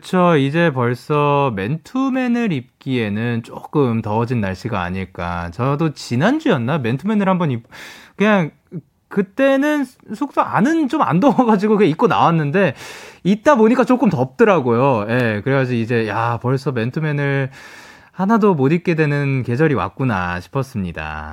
그쵸. 이제 벌써 맨투맨을 입기에는 조금 더워진 날씨가 아닐까. 저도 지난주였나? 맨투맨을 한번 입, 그냥, 그때는 숙소 안은 좀 안 더워가지고 그냥 입고 나왔는데, 있다 보니까 조금 덥더라고요. 예, 그래가지고 이제, 야, 벌써 맨투맨을 하나도 못 입게 되는 계절이 왔구나 싶었습니다.